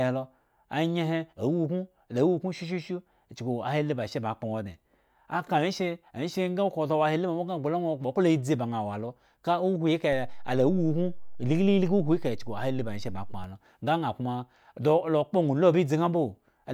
lo, anyehe awukun la wukun shushushu chuku ahali ba ashe baŋ akpo ŋha odŋe aka awyenshe awyenshe nga kasa wo ahahi ma mbo nga ŋwo basalu ŋwo klo adzi ba ŋha wo lalo, ka uhuhi hekahe la awakun awukun lgi lgi lgi, uhuhi kahe chuku ahahi ba awyenshe baŋ akpo ŋha lo, nga ŋha koma do kpo ŋha lu ba idzi nga mbo